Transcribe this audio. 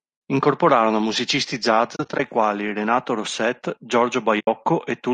Incorporarono musicisti jazz tra i quali Renato Rosset, Giorgio Baiocco e